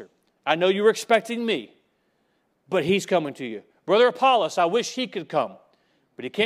I know you are expecting me, but he's coming to you. Brother Apollos, I wish he could come, but he can't